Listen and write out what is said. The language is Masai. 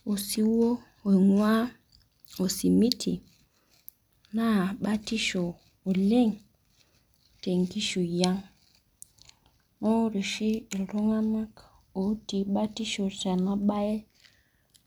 osiwuo oing'ua osimiti, naa batisho oleng tenkishui ang. Amu ore oshi iltung'anak otii batisho tenabae